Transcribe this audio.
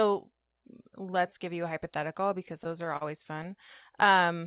so let's give you a hypothetical because those are always fun. Um